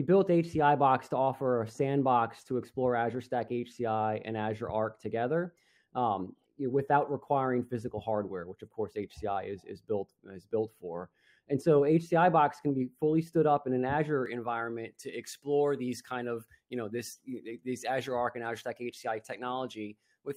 built HCI Box to offer a sandbox to explore Azure Stack HCI and Azure Arc together. Um, without requiring physical hardware, which of course HCI is is built is built for. And so HCI Box can be fully stood up in an Azure environment to explore these kind of you know this these Azure Arc and Azure Stack HCI technology